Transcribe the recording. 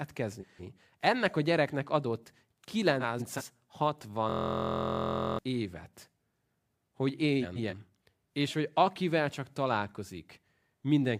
következni. Ennek a gyereknek adott 969 évet, hogy éljen, és hogy akivel csak találkozik, mindenki